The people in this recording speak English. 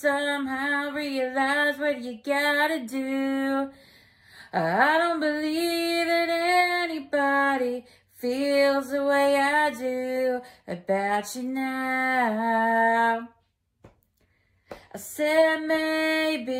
somehow realize what you gotta do. I don't believe that anybody feels the way I do about you now. I said